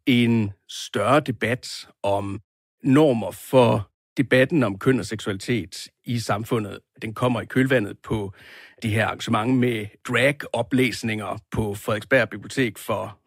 en større debat om normer for debatten om køn og seksualitet i samfundet, den kommer i kølvandet på det her arrangement med drag-oplæsninger på Frederiksberg Bibliotek for